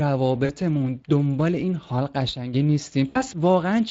روابطمون دنبال این حال قشنگه نیستیم پس واقعا چه